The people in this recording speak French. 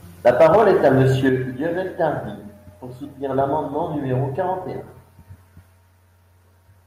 La parole est à Monsieur Lionel Tardy, pour soutenir l’amendement numéro quarante et un.